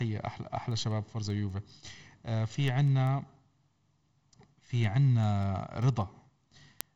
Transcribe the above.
تحيه احلى احلى شباب فرزة آه، يوفي في عنا في عنا رضا